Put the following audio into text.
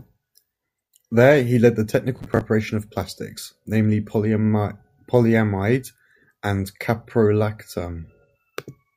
There he led the technical preparation of plastics, namely polyamide and caprolactam.